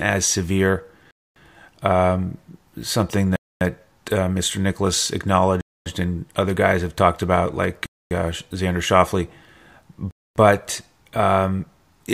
as severe. Um, something that uh, Mr. Nicklaus acknowledged and other guys have talked about, like uh, Xander Schauffele. But um,